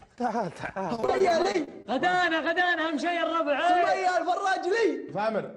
تعال تعال آه. سميه لي غدانا غدانا اهم شيء الربع سميه الفراج لي فامر